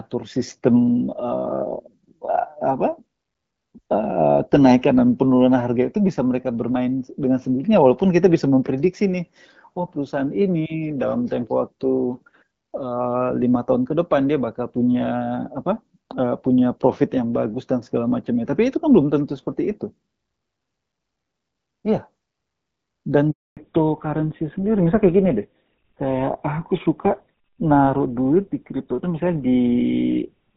mengatur sistem eh, apa eh, kenaikan dan penurunan harga itu bisa mereka bermain dengan sendirinya. Walaupun kita bisa memprediksi nih, oh perusahaan ini dalam tempo waktu eh, lima tahun ke depan dia bakal punya apa eh, punya profit yang bagus dan segala macamnya. Tapi itu kan belum tentu seperti itu. Iya. Dan cryptocurrency sendiri, misalnya kayak gini deh, kayak "Ah, aku suka naruh duit di kripto itu misalnya di